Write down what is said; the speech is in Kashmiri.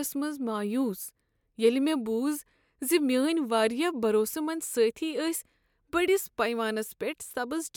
منٛز مایوس ییٚلہ مےٚ بوز ز میٲنۍ واریاہ بروسہٕ مند سٲتھی ٲسۍ بٔڑس پیمانس پیٹھ سبز